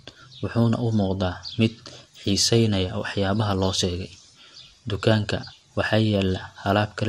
wuxuuna u muuqdaa mid xiisaynaya waxyaabaha loo sheegay. Dukaanka waxaa yaalla alaab kala